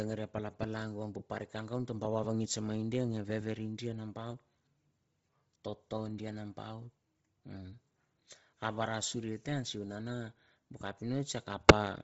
deri e palapalaung o bu parikaung utei ba vavangits mei dia nge veveria dia nambaut, tot to dia nambaut hummm 'a varasuria te an sivunan bu kapinots